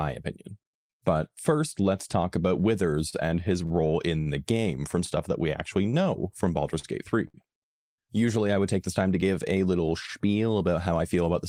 opinion. But first, let's talk about Withers and his role in the game from stuff that we actually know from Baldur's Gate 3. Usually, I would take this time to give a little spiel about how I feel about the